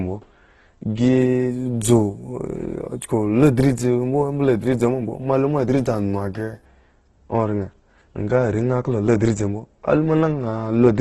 gi dzu chuku lu adridzi mbo mbole adridzi moa luma adridzi nu ghre oran ghre are nha aklo lu dridzi mbo la nha lu